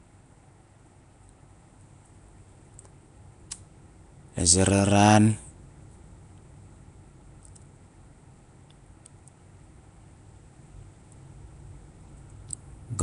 a zeraron